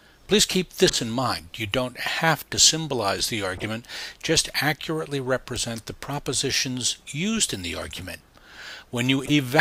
Please keep this in mind. You don't have to symbolize the argument, just accurately represent the propositions used in the argument. When you